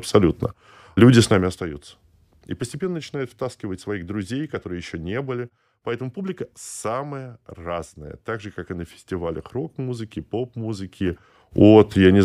абсолютно. Люди с нами остаются. И постепенно начинают втаскивать своих друзей, которые еще не были. Поэтому публика самая разная. Так же, как и на фестивалях рок-музыки, поп-музыки. От, я не